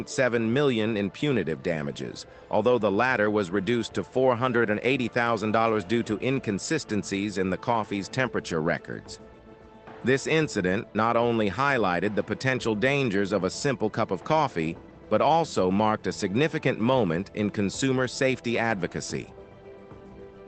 million in punitive damages, although the latter was reduced to $480,000 due to inconsistencies in the coffee's temperature records. This incident not only highlighted the potential dangers of a simple cup of coffee, but also marked a significant moment in consumer safety advocacy.